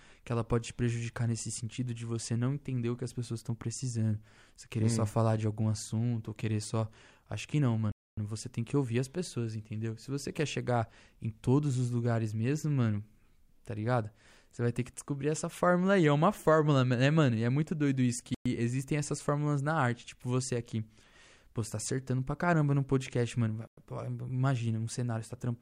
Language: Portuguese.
que ela pode te prejudicar nesse sentido de você não entender o que as pessoas estão precisando. Você querer só hum. falar de algum assunto, ou querer só Acho que não, mano. Você tem que ouvir as pessoas, entendeu? Se você quer chegar em todos os lugares mesmo, mano, tá ligado? Você vai ter que descobrir essa fórmula aí. É uma fórmula, né, mano? E é muito doido isso, que existem essas fórmulas na arte. Tipo, você aqui. Pô, você tá acertando pra caramba no podcast, mano. Imagina, um cenário, você tá trampando